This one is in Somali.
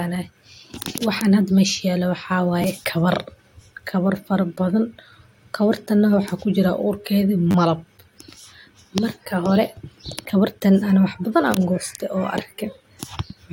mise horta waxan mesha yala mataqana waa kawar , kawar fara badan, kawartana waxa kujiraa urkedi malab. ,Marka hore ani kawartan wax badane an goste waxa